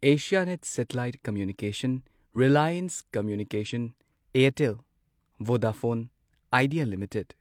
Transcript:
Asianet satellite communication, Reliance communications, Airtel, Vodafone Idea limited